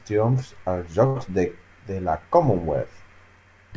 triomfs als Jocs de la Commonwealth.